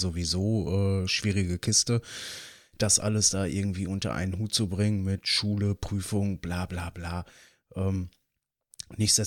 sowieso, äh, schwierige Kiste. Das alles da irgendwie unter einen Hut zu bringen mit Schule, Prüfung, bla bla bla. Ähm,